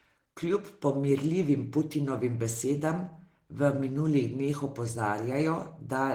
Kljub pomirljivim Putinovim besedam v minulih dneh opozarjajo, da